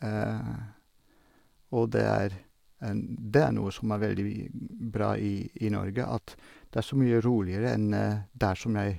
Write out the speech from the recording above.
Og det er det er noe som er veldig bra i i Norge, at det er så mye roligere enn der som jeg